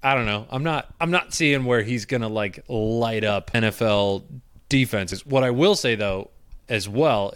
I don't know. I'm not I'm not seeing where he's gonna like light up NFL defenses. What I will say though, as well,